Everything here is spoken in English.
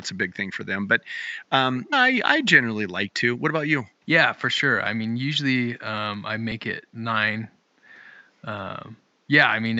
it's a big thing for them. But um, I, I generally like to. What about you? Yeah, for sure. I mean, usually um, I make it nine. Um, yeah, I mean,